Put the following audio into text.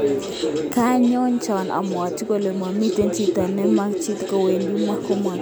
Kanyonjan abwati kole momite chito ne magen ki cho wendi amwoe, kobwati